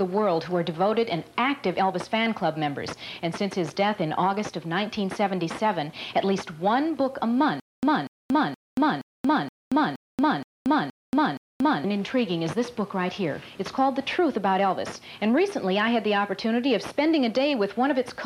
the world who are devoted and active Elvis fan club members, and since since his death in August of 1977, at least one book a month and intriguing is this book right here. It's called The Truth About Elvis. And recently I had the opportunity of spending a day with one of its